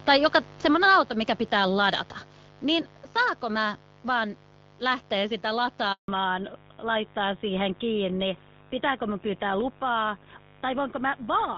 tai joka semmoinen auto, mikä pitää ladata. Niin saako mä vaan lähteä sitä lataamaan laittaa siihen kiinni? Pitääkö mä pyytää lupaa? Tai voinko mä vaatia,